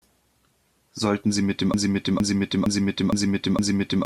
Sollten Sie mit dem